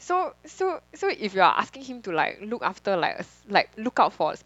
so so so if you are asking him to like look after like a s~ like look out for a